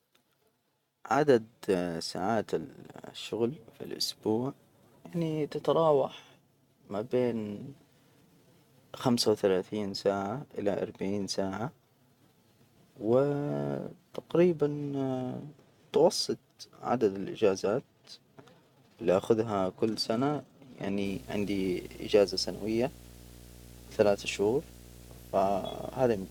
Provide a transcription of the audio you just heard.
عدد ساعات الشغل في الأسبوع يعني تتراوح ما بين، خمسة وثلاثين ساعة إلى اربعين ساعة، و تقريبا، متوسط عدد الإجازات، ال آخذها كل سنة، يعني عندي إجازة سنوية، ثلاث شهور ف. هذي